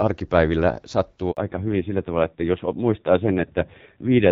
arkipäivillä sattuu aika hyvin sillä tavalla, että jos muistaa sen, että viideltä